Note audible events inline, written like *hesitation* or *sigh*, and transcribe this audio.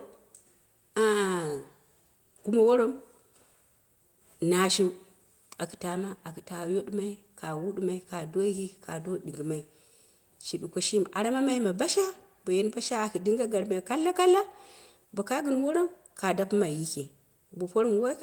*hesitation* kumo worom nashu akɨ kama, akɨta yuɗɨ mai ka wuɗumai ka doyɨki ka do ɗingɨ mai, shi ɗuko shini oura manai ma bash ai, bo yen basha, aku dinga garmai kalla kalla, boka gɨn worom, ka dapɨ mai yiki, bo pormɨ waika